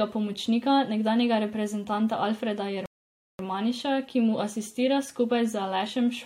pomočnika, nekdanjega reprezentanta Alfreda Jermaniša, ki mu asistira skupaj z Alešem